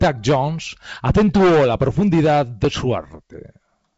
Thad Jones acentuó la profundidad de su arte.